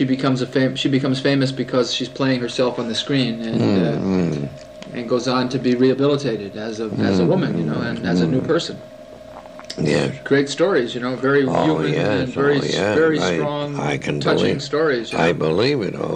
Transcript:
becomes a fam- she becomes famous because she's playing herself on the screen and mm -hmm. uh, mm-hmm. and goes on to be rehabilitated as a as a woman, you know, and as a new mm-hmm. person yeah. great stories. You know, very oh, human yes. and very, oh, very strong, I, I can touching believe, stories. You know? I believe it. Oh,